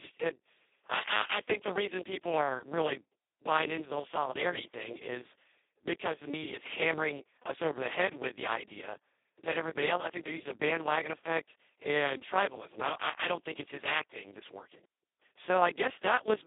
just, it, I, I, I think the reason people are really buying into the whole solidarity thing is because the media is hammering us over the head with the idea that everybody else. I think they're using a bandwagon effect and tribalism. I don't, I, don't think it's his acting that's working. So I guess that was